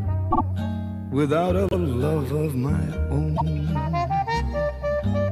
without a love of my own.